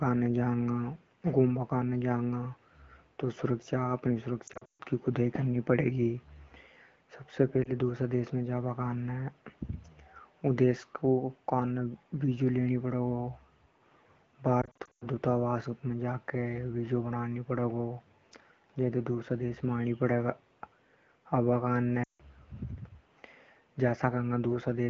जांगा। तो अपणी सुरक्षा खुद हे ही करनी पड़े। दूसरा देश में जाबा काने वीजा लेनी पड़े। जद ही दूसरा देश में जा सका।